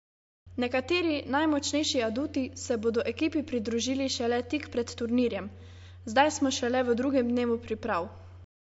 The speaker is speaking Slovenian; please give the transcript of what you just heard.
Nekateri najmočnejši aduti se bodo ekipi pridružili šele tik pred turnirjem: "Zdaj smo šele v drugem dnevu priprav.